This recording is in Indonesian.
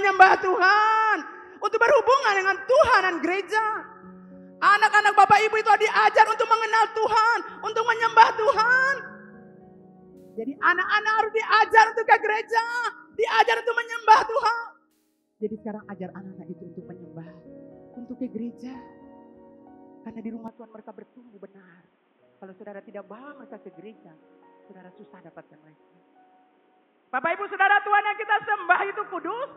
menyembah Tuhan untuk berhubungan dengan Tuhan dan gereja Anak-anak Bapak Ibu itu diajar untuk mengenal Tuhan, untuk menyembah Tuhan. Jadi anak-anak harus diajar untuk ke gereja, diajar untuk menyembah Tuhan. Jadi sekarang ajar anak-anak itu untuk menyembah, untuk ke gereja. Karena di rumah Tuhan mereka bertumbuh benar. Kalau saudara tidak bawa mereka ke gereja, saudara susah dapatkan mereka. Bapak Ibu Saudara Tuhan yang kita sembah itu kudus.